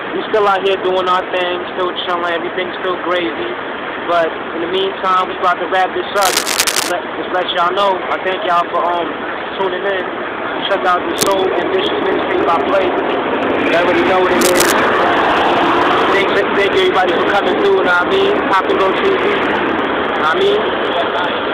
We still out here doing our thing, still chilling, everything's still crazy. But in the meantime, we about to wrap this up. Let, just let y'all know, I thank y'all for um tuning in. Check out the Soul Ambitious Mixtape I play. You already know what it is. Thank, thank everybody for coming through, you know what I mean? KOPNGO TV, you know what I mean?